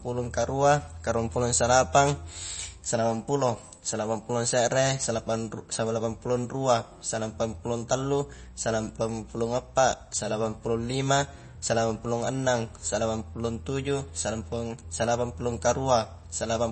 pulo karua, karuang pulo salapang, salapang pulo, salapang pulong se're, salapang pulong rua, salapang pulong tallu, salapang pulong appa, salapang pulong lima, salapang pulong annang, salapang pulong tuju, salapaung-salapang pulong karua, salapang